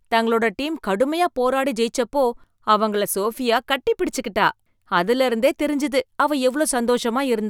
தங்களோட டீம் கடுமையான போராடி ஜெயிச்சப்போ அவங்கள சோஃபியா கட்டிப்பிடிச்சுகிட்டா, அதிலயிருந்தே தெரிஞ்சது அவ எவ்ளோ சந்தோஷமா